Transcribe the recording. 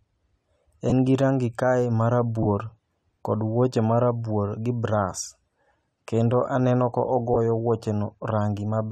en gi rangi kae marabuor kod wuoche marabuor gi bras. Kendo aneno ka ogoyo wuoche no rangi maber